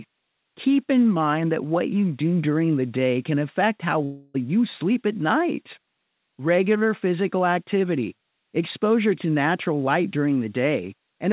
keep in mind that what you do during the day can affect how you sleep at night. Regular physical activity, exposure to natural light during the day, and